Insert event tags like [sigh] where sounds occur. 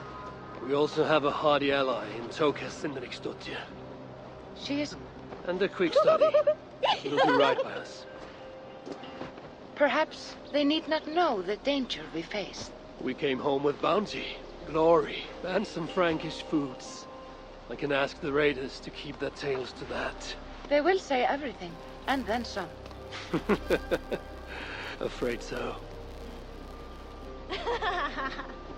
We also have a hardy ally in Toka Sinricsdottir. She is And a quick study. She'll be right by us. Perhaps they need not know the danger we faced. We came home with bounty, glory, and some Frankish foods. I can ask the raiders to keep their tails to that. They will say everything, and then some. [laughs] Afraid so. [laughs]